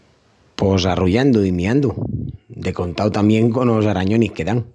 Pos arrullandu i miandu. De contau tamién conos arañonis que dan.